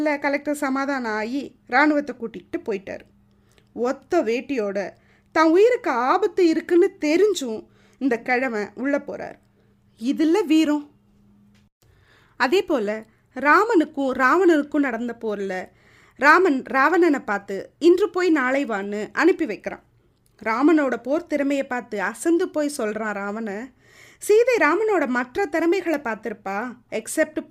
collector சமாதானம் ஆகி ராணுவத்தை கூட்டிகிட்டு போயிட்டார் ஒத்த வேட்டியோட தன் உயிருக்கு ஆபத்து இருக்குன்னு தெரிஞ்சும் இந்த கிழமை உள்ளே போகிறார் இதில் வீரம் அதே போல் ராமனுக்கும் ராவணனுக்கும் நடந்த போரில் ராமன் ராவணனை பார்த்து இன்று போய் நாளை வான்னு அனுப்பி வைக்கிறான் ராமனோட போர் திறமையை பார்த்து அசந்து போய் சொல்கிறான் ராவண சீதை ராமனோட மற்ற திறமைகளை பார்த்துருப்பா எக்ஸப்ட்